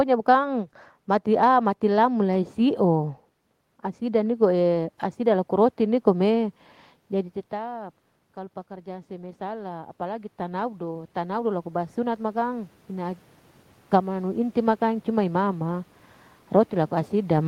pokonya kang mati'a mati lamlae musi sio asida niko'e asida laku roti nikome. jadi tetap kalu pekerjaan seme sala apalagi tanau dong, tanau dong laku basunat kang ina kamanuno intim ma kang cuma mama. roti laku asida